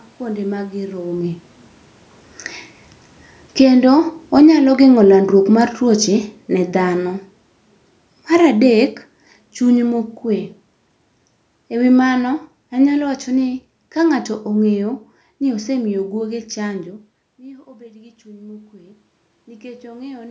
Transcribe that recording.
kuonde ma gi rome. Kendo onyalo geng'o landruok mar twoche ne dhano. Mar adek, chuny ma okwe, e wi mano anyalo wacho ni ka ng'ato ong'e ni osemiyo gwoge chanjo miyo ibedo gi chuny ,mo okwe nikech ong'eyo